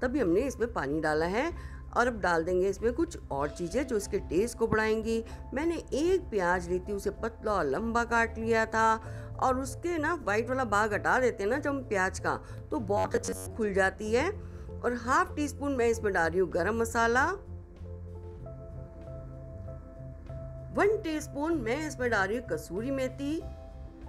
तभी हमने इसमें पानी डाला है और अब डाल देंगे इसमें कुछ और चीज़ें जो इसके टेस्ट को बढ़ाएंगी मैंने एक प्याज ली थी उसे पतला और लंबा काट लिया था और उसके ना वाइट वाला भाग हटा देते हैं ना जब हम प्याज का तो बहुत अच्छे से खुल जाती है और हाफ टी स्पून मैं इसमें डाल रही हूँ गर्म मसाला वन टी स्पून मैं इसमें डाल रही हूँ कसूरी मेथी